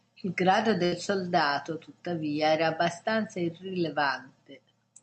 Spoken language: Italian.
Il grado del soldato tuttavia era abbastanza irrilevante.